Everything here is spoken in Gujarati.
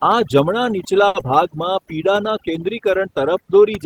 આ જમણા નીચલા ભાગમાં પીડાના કેન્દ્રીકરણ તરફ દોરી